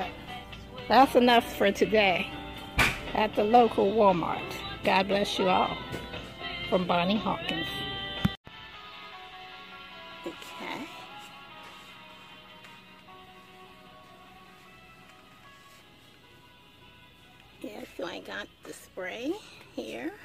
but that's enough for today at the local Walmart. God bless you all. From Bonnie Hawkins. Okay. Yeah, so I got the spray here.